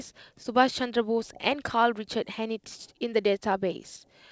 Subhas Chandra Bose and Karl Richard Hanitsch in the database